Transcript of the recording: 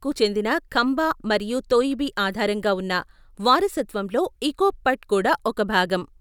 చెందిన ఖంబా మరియు తోయిబి ఆధారంగా ఉన్న వారసత్వంలో ఇకోప్ పట్ కూడా ఒక భాగం.